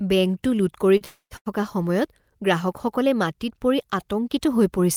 বেংকটো লুট কৰি থকা সময়ত গ্ৰাহকসকলে মাটিত পৰি আতংকিত হৈ